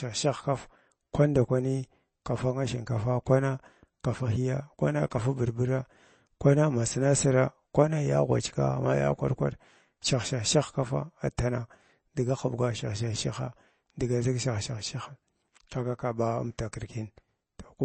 shah kaf kwanda kwani kafab shikaf kwana kafa hiyya, kwana kafa burbura, kwana ma sinasira, kwana ya ghwachika ma ya kwar kwar shah shah shah kafa a tanaa dga huɓga shah shah shaha dga ʒig shahshah shaha kaga ka ɓa umtakr kins toh ko